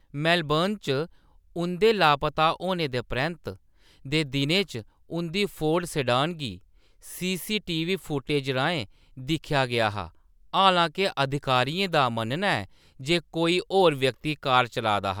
Melbourne च उंʼदे लापता होने दे परैंत्त दे दिनें च उंʼदी फ़ोर्ड सेडान गी सीसीटीवी फुटेज राहें दिक्खेआ गेआ हा, हालांके अधिकारियें दा मन्नना ​​​​ऐ जे कोई होर व्यक्ति कार चला दा